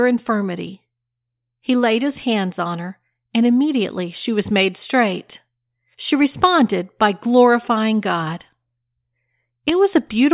infirmity. He laid his hands on her, and immediately she was made straight. She responded by glorifying God. It was a beautiful